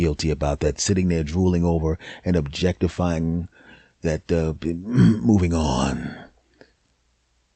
guilty about that, sitting there drooling over and objectifying that, uh, moving on